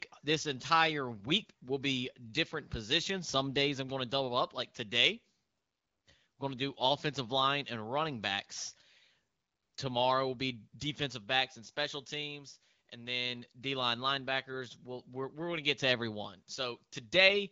This entire week will be different positions. Some days I'm going to double up, like today. I'm going to do offensive line and running backs. Tomorrow will be defensive backs and special teams. And then D line linebackers. We'll, we're, we're going to get to everyone. So today,